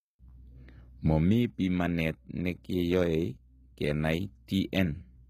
Momi bimanet nekeyoe kenai TN